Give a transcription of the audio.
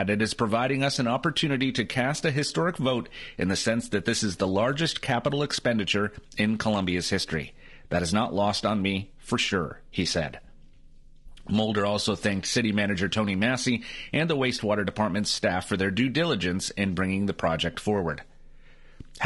it is providing us an opportunity to cast a historic vote in the sense that this is the largest capital expenditure in Columbia's history. That is not lost on me for sure, he said. Molder also thanked city manager Tony Massey and the wastewater department's staff for their due diligence in bringing the project forward.